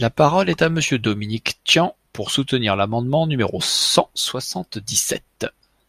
La parole est à Monsieur Dominique Tian, pour soutenir l’amendement numéro cent soixante-dix-sept.